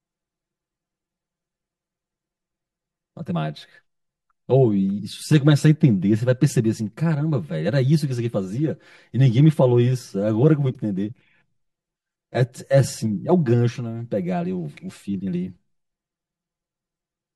matemática. Ou e você começar a entender, você vai perceber assim, caramba, velho, era isso que isso aqui fazia e ninguém me falou isso. é Agora que eu vou entender. É, é assim, é o gancho, né? Pegar ali o, o feeling ali.